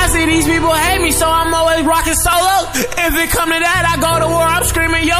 I see these people hate me, so I'm always rocking solo. If it come to that, I go to war, I'm screaming